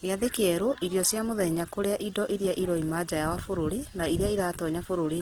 gĩathĩ kĩerũ irio cia mũthenya kũrĩa indo iria iroima njaa wa bũrũri na iria iratonya bũrũri-inĩ